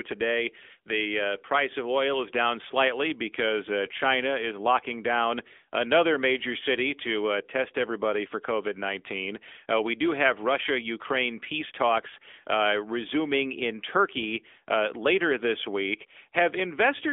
today. The uh, price of oil is down slightly because China is locking down another major city to test everybody for COVID 19. we do have Russia Ukraine peace talks uh, resuming in Turkey uh, later this week. Have investors